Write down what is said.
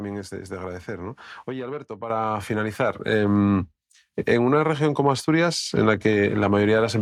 también es de, agradecer, ¿no? Oye, Alberto, para finalizar, em, en una región como Asturias, en la que la mayoría de las